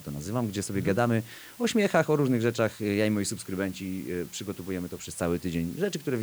to nazywam, gdzie sobie mhm. gadamy o śmiechach, o różnych rzeczach. Ja i moi subskrybenci e, przygotowujemy to przez cały tydzień. Rzeczy, które